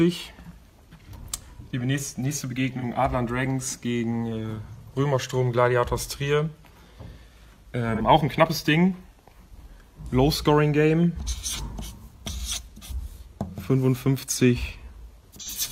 Die nächste, Begegnung Adler Dragons gegen äh, Römerstrom Gladiators Trier. Ähm, auch ein knappes Ding. Low-Scoring Game. 55